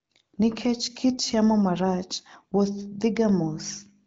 Nikech kit yamo marach, wuoth dhiga mos.